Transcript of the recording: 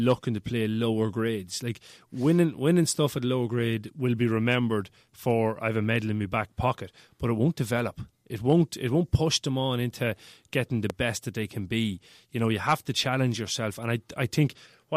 looking to play lower grades. Like winning winning stuff at lower grade will be remembered for I have a medal in my back pocket, but it won't develop. It won't it won't push them on into getting the best that they can be. You know, you have to challenge yourself and I I think